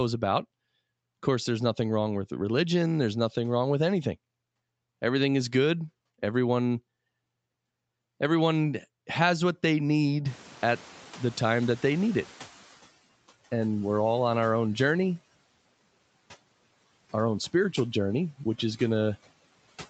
is about. Of course, there's nothing wrong with religion. There's nothing wrong with anything. Everything is good. Everyone, everyone has what they need at the time that they need it. And we're all on our own journey, our own spiritual journey, which is going to